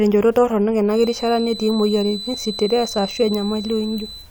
tenchoto toronok ena kirishata netii moyiaritin, sitiress aashu enyamali ooinjio.